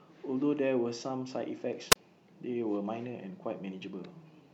although there were some side effects they were minor and quite manageable